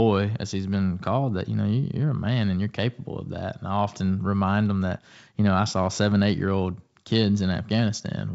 boy, as he's been called, that, you know, you, are a man and you're capable of that. And I often remind them that, you know, I saw a seven, eight year old kids in Afghanistan